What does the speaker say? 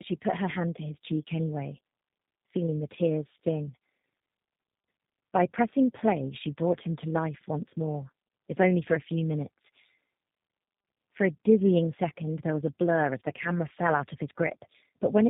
she put her hand to his cheek anyway, feeling the tears sting. By pressing play, she brought him to life once more, if only for a few minutes. For a dizzying second, there was a blur as the camera fell out of his grip, but when